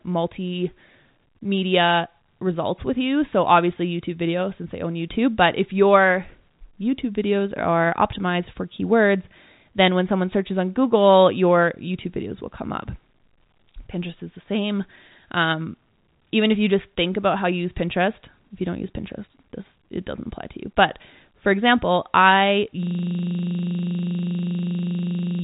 multi media results with you. So obviously YouTube video since they own YouTube, but if your YouTube videos are optimized for keywords, then when someone searches on Google, your YouTube videos will come up. Pinterest is the same. Um, even if you just think about how you use Pinterest, if you don't use Pinterest, this it doesn't apply to you. But for example, I use